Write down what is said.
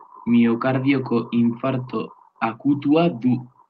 miokardioko infartu akutua du,